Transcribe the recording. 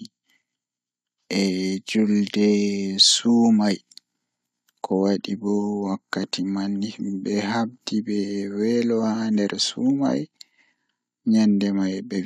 eh julde sumai ko wadi bo himbe habdi be weelo haa nder sumai nyende mai be